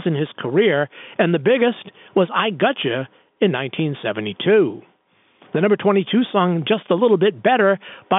in his career, and the biggest was I Gotcha in 1972. The number 22 song, Just a Little Bit Better, by